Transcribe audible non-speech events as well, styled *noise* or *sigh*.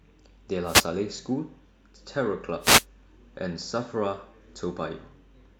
De La Salle School *unintelligible* Terror Club and SAFRA Toa Payoh